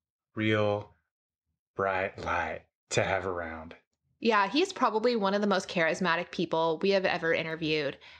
real bright light to have around. Yeah, he's probably one of the most charismatic people we have ever interviewed.